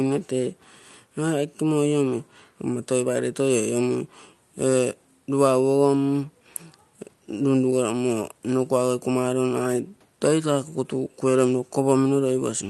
tee noke ee aike mo omi ama toiparei toi miomui, luau ogo lunrugoremo kuago ekumaro nagai toi taa kukutu kueromino kopoimoni laposi,